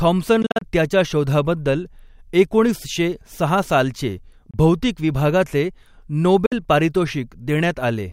थॉमसनला त्याच्या शोधाबद्दल एकोणीस शे सहा सालचे भौतिक विभागाचे नोबेल पारितोषिक देण्यात आले.